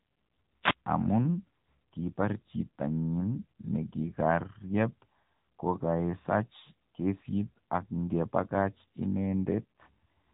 amun kipar jitanyin ne nikaryep kokaesach kesit ak ngepakach inetet